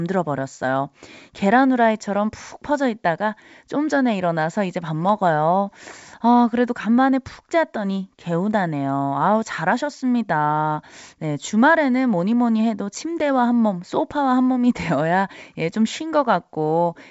잠들어 버렸어요. 계란 후라이처럼 푹 퍼져 있다가 좀 전에 일어나서 이제 밥 먹어요. 아, 그래도 간만에 푹 잤더니 개운하네요. 아우, 잘하셨습니다. 네, 주말에는 뭐니 뭐니 해도 침대와 한 몸, 소파와 한 몸이 되어야 예, 좀쉰 것 같고,